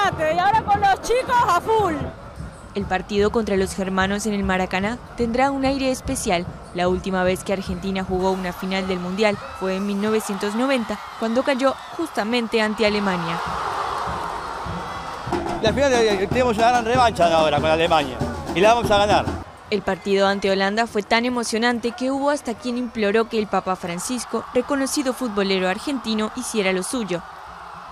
y ahora con los chicos a full. El partido contra los germanos en el Maracaná tendrá un aire especial. La última vez que Argentina jugó una final del Mundial fue en 1990, cuando cayó justamente ante Alemania. La final tenemos una revancha ahora con Alemania y la vamos a ganar. El partido ante Holanda fue tan emocionante que hubo hasta quien imploró que el Papa Francisco, reconocido futbolero argentino, hiciera lo suyo